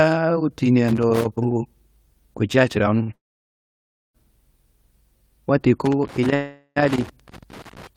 kadaa wu tiyinian dowo bowo. Kutca cirawunu, wote gumbu kilia adi